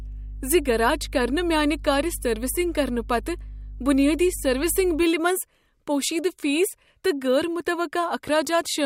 ز گراج کر نہٕ میٛانہ كارِ سروس کرنہٕ پتہٕ بنیٲدی سروسنگ بلہِ منٛز پوشیدہ فیس تہٕ غٲر متوقع اخراجات